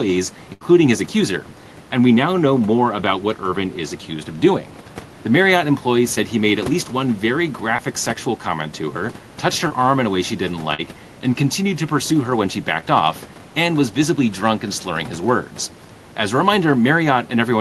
employees, including his accuser. And we now know more about what Irvin is accused of doing. The Marriott employee said he made at least one very graphic sexual comment to her, touched her arm in a way she didn't like, and continued to pursue her when she backed off, and was visibly drunk and slurring his words. As a reminder, Marriott and everyone